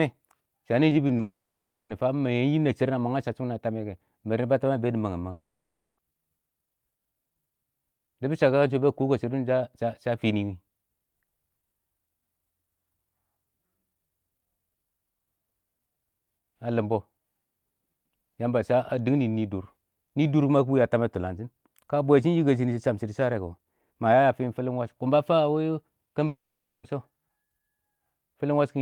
mɛr shɪbɪ nungni, fawɛ,a mang nɪ yɪn shɛr na mangɛ shashɪm bɪnɪ a tamɛ kɛ, mɛr nɪbɔ a tamɛ bɛ dɪ mangnɪ mangɛ, dɪ bɪ shakɛ ka bɛ sha kɔ shɪdɔn da sha fɪnɪ wɪ, a lɪmbɔ, Yamba a sha dɪng nɪ nɪ dʊr, nɪ dʊr kʊma kɪ wɪ a tamɛ tʊlanshɪn, ka bwɛ shɪn yike shɪnɪ shɪ shab shɪdɔ sharɛ kɔ, ma ya ya fɪlɪn wash, kɔn ba fa a wɪ kembir wʊshɔ. fɪlɪn wash kɪngɛ